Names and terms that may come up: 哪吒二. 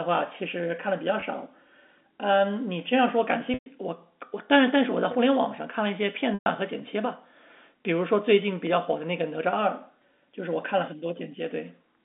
话，其实看的比较少。嗯，你这样说感兴趣，我我，但是但是我在互联网上看了一些片段和剪切吧，比如说最近比较火的那个《哪吒二》，就是我看了很多剪切。对，